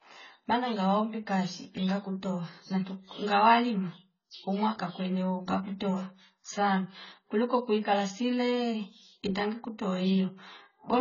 maana ngaombi kazi inga kutoa natuku ngawa limu umwaka kweneu ngaa kutoa sanaa kuliko kwikala sile itangi kutoi bolo